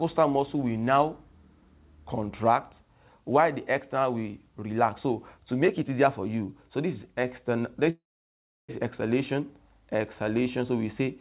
muscle will now contract while the external will relax. So to make it easier for you, so this is external, this is exhalation, exhalation. So we say